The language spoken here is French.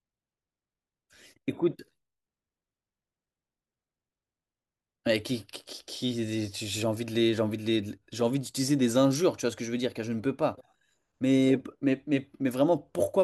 Écoute, euh, qui, qui, qui- qui- j'ai envie de les, j'ai envie de les, j'ai envie d'utiliser des injures, tu vois ce que je veux dire, car je ne peux pas. Mais, mais, mais, mais vraiment, pourquoi